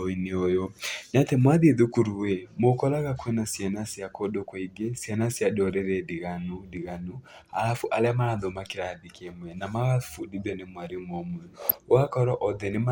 ũndũ-inĩ ũyũ, nĩ atĩ mwathiĩ thukuru-ĩ, mũkoraga kwĩna ciana cia kũndũ kũingĩ, ciana cia ndũrĩrĩ ndiganu ndiganu arabu arĩa marathoma kĩrathi kĩmwe na magabundithio nĩ mwarimũ ũmwe. Ũgakora othe